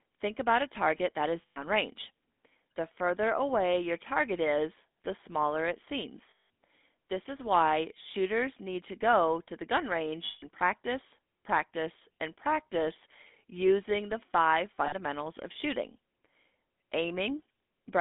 Think about a target that is downrange. The further away your target is, the smaller it seems. This is why shooters need to go to the gun range and practice, practice, and practice using the five fundamentals of shooting aiming,